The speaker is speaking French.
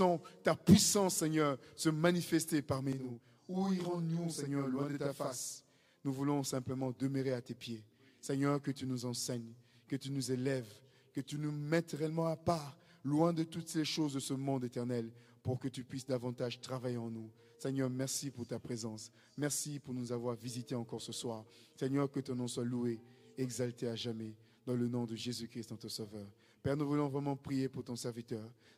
ta puissance, Seigneur, se manifester parmi nous. Où irons-nous, Seigneur, loin de ta face Nous voulons simplement demeurer à tes pieds. Seigneur, que tu nous enseignes, que tu nous élèves, que tu nous mettes réellement à part, loin de toutes ces choses de ce monde éternel, pour que tu puisses davantage travailler en nous. Seigneur, merci pour ta présence. Merci pour nous avoir visités encore ce soir. Seigneur, que ton nom soit loué, exalté à jamais dans le nom de Jésus-Christ, notre Sauveur. Père, nous voulons vraiment prier pour ton serviteur.